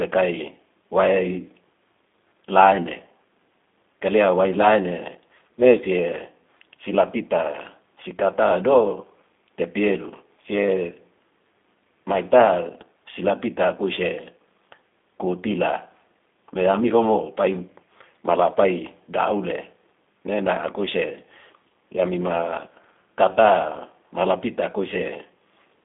pekai wai laine kalia wai laine le sie silapita sikata do tepielu sie maita silapita akuise kutila me amihomo pai mala pai da ule nena akuise yamima kata malapita akuise